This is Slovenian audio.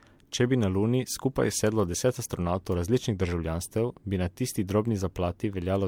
Če bi na Luni skupaj sedlo deset astronavtov različnih državljanstev, bi na tisti drobni zaplati veljalo